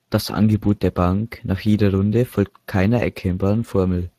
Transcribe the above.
Das Angebot der Bank nach jeder Runde folgt keiner erkennbaren Formel.